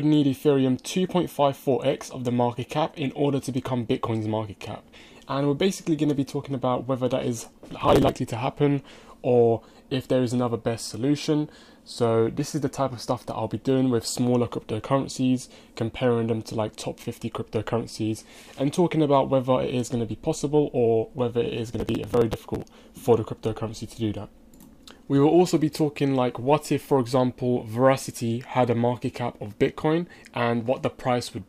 need Ethereum 2.54x of the market cap in order to become Bitcoin's market cap. And we're basically going to be talking about whether that is highly likely to happen or if there is another best solution. So this is the type of stuff that I'll be doing with smaller cryptocurrencies, comparing them to like top 50 cryptocurrencies and talking about whether it is going to be possible or whether it is going to be very difficult for the cryptocurrency to do that. We will also be talking like what if, for example, Verasity had a market cap of Bitcoin and what the price would